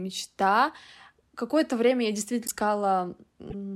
мечта. Какое-то время я действительно искала